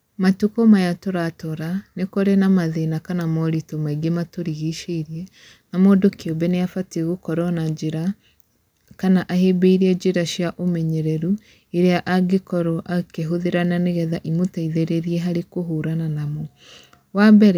Matukũ maya tũratũũra, nĩ kũrĩ na mathĩna kana moritũ maingĩ matũrigicĩirie. Na mũndũ kĩũmbe nĩ abatiĩ gũkorwo na njĩra, kana ahĩmbĩirie njĩra cia ũmenyereru, irĩa angĩkorwo akĩhũthĩra na nĩgetha imũteithĩrĩrie harĩ kũhũrana namo. Wa mbere,